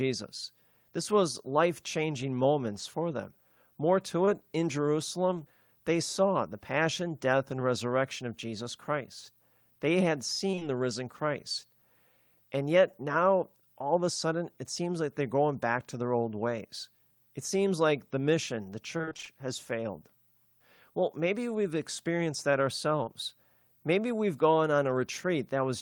Jesus. This was life changing moments for them. More to it, in Jerusalem, they saw the passion, death, and resurrection of Jesus Christ. They had seen the risen Christ. And yet now, all of a sudden, it seems like they're going back to their old ways. It seems like the mission, the church, has failed. Well, maybe we've experienced that ourselves. Maybe we've gone on a retreat that was